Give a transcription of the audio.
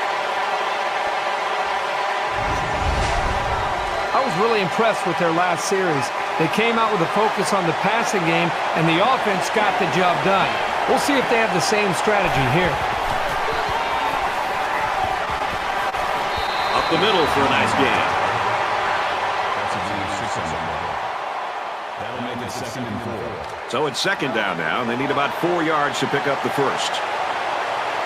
I was really impressed with their last series. They came out with a focus on the passing game, and the offense got the job done. We'll see if they have the same strategy here. Up the middle for a nice game. So it's second down now, and they need about four yards to pick up the first.